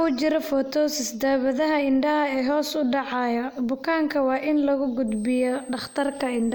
uu jiro ptosis (dabadaha indhaha ee hoos u dhacaya), bukaanka waa in loo gudbiyaa dhakhtarka